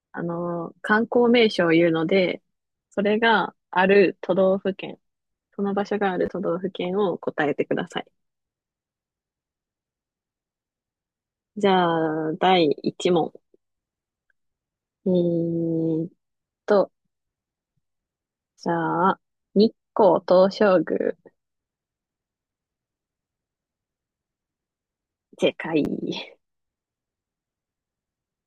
あのー観光名所を言うので、それがある都道府県、その場所がある都道府県を答えてください。じゃあ、第1問。えーっと、じゃあ、日光東照宮、正解。